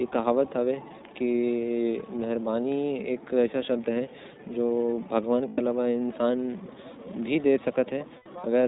ला एक दूसर पर मेहरबानी करना। चाही ताकि